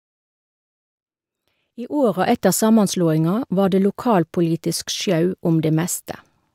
I åra etter samanslåinga var det lokalpolitisk sjau om det meste.